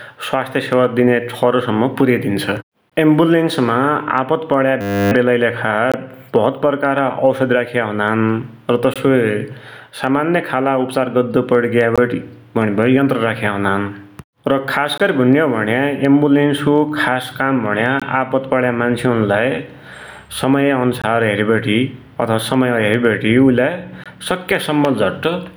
स्वास्थ्य सेवा दिन्या ठौरसम्म पुरेइदिन्छ । एम्वुलेन्समा आफत पड्याका बेलाकी लेखा भौत प्रकारका औसधि राख्या हुनान, तसोइ सामान्य खालका उपचार गर्दु पडिग्या भुणि यन्त्र राख्या हुनान् । र खास्सै भुण्यौभुणिग्या एम्वुलेन्स को खास काम भुण्या आपत पड्या मान्सुनलाई समय अन्सार हेरिवटि अथवा समय हेरिवटि उइलाइ सक्यासम्म झट्ट